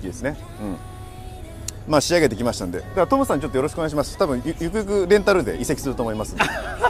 期ですねうんまあ、仕上げてきましたんで、だからトムさん、ちょっとよろしくお願いします、多分ゆゆくゆくレンタルで移籍すると思いますんで。